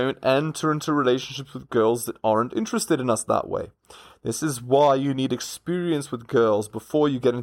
enter into relationships with girls that aren't interested in us that way. This is why you need experience with girls before you get into